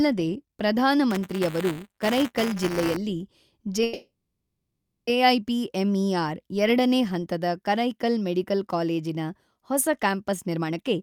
ಅಲ್ಲದೆ ಪ್ರಧಾನಮಂತ್ರಿ ಅವರು ಕರೈಕಲ್ ಜಿಲ್ಲೆಯಲ್ಲಿ ಜೆಐಪಿಎಂಇಆರ್ ಎರಡನೇ ಹಂತದ ಕರೈಕಲ್ ಮೆಡಿಕಲ್ ಕಾಲೇಜಿನ ಹೊಸ ಕ್ಯಾಂಪಸ್ ನಿರ್ಮಾಣಕ್ಕೆ